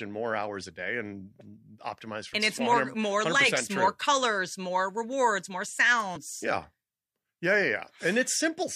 and more hours a day, and optimize for and it's more more likes, true. more colors, more rewards, more sounds. Yeah, yeah, yeah, yeah. And it's simple